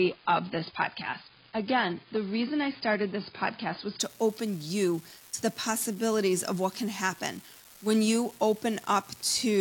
of this podcast. Again, the reason I started this podcast was to open you to the possibilities of what can happen when you open up to